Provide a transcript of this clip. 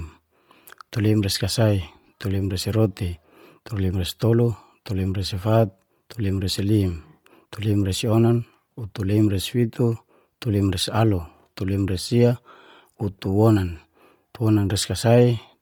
Utulim resi kasai, utulim resi roti, utulim resi tolu, utulim resi fat, utulim resi lim, utulim resi onan, utulim resi fitu, utulim resi alu, utulim resi sia, utuonan. Utuonan resi kasai,